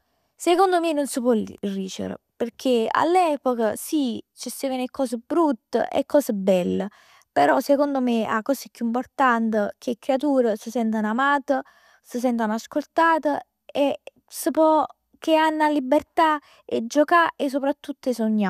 Secondo me nun s' pò dic- dicere pecchè all'epoca sì c' steven 'e cose brutt, 'e cos bell, però secondo me 'a cosa chiù important è che 'e creatur s' senten amat, s' senten ascoltat e s' pò creà 'na libertà 'e giocà e soprattutt 'e sognà.